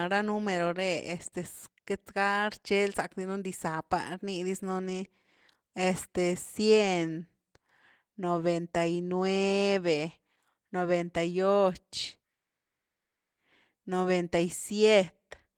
ra numero re este queity ga rcheld zack dinu ni dixza pa, rnidis nú ni este, cien, noventa y nueve, noventa y och, noventa y siet,